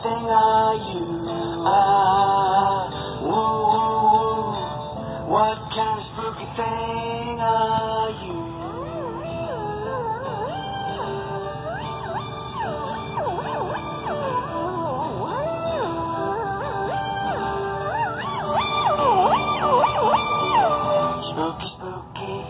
thing are you? Ah, woo, woo, woo. What kind of spooky thing are you?